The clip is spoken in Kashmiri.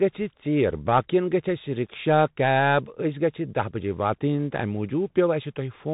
گژھِ ژیٖرۍ بٲقٮ۪ن گژھِ اَسہِ رِکشا، کیب. أسۍ گٔژھۍ دہہِ بَجہِ واتٕنۍ تہٕ اَمہِ موٗجوٗب پیوٚو اَسہِ تۄہہِ فون